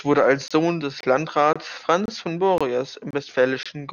wurde als Sohn des Landrats Franz von Borries im Westfälischen